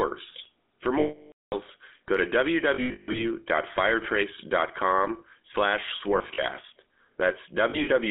hours. For more details, go to www.firetrace.com slash That's